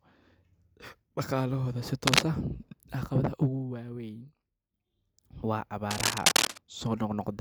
dhaqaalahooda si toos ah. Caqabadda ugu weyn waa abaaraha soo noqnoqda